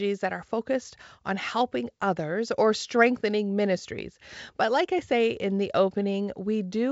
that are focused on helping others or strengthening ministries. But, like I say in the opening, we do